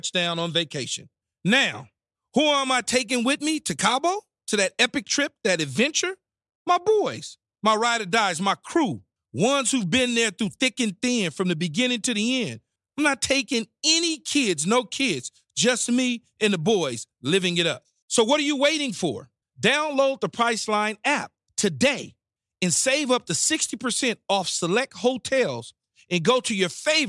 touchdown on vacation. Now, who am I taking with me to Cabo? To that epic trip, that adventure? My boys, my ride or dies, my crew, ones who've been there through thick and thin from the beginning to the end. I'm not taking any kids, no kids, just me and the boys living it up. So what are you waiting for? Download the Priceline app today and save up to 60% off select hotels and go to your favorite